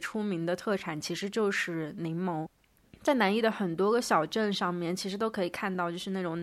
出名的特产其实就是柠檬。在南艺的很多个小镇上面，其实都可以看到，就是那种